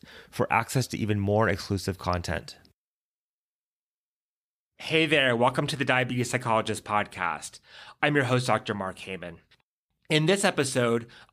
for access to even more exclusive content. Hey there, welcome to the Diabetes Psychologist Podcast. I'm your host, Dr. Mark Heyman. In this episode,